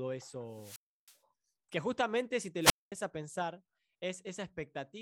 eso? Que justamente si te pones a pensar, es esa expectativa